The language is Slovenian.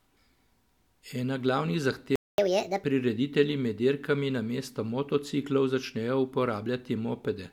Ena glavnih zahtev je, da prireditelji med dirkami namesto motociklov začnejo uporabljati mopede.